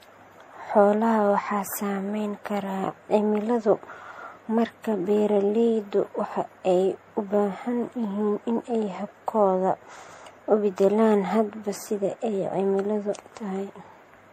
Xoolaha waxa saamayn kara cimiladu, markaa beeralaydu waxa ay u baahan yihiin in ay habkooda u bedelaan hadba sida ay cimiladu tahay.